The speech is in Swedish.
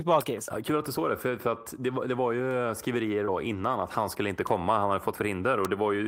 bakis. Ja, kul att du såg det, för, för att det var, det var ju skriverier då innan att han skulle inte komma. Han hade fått förhinder och det var ju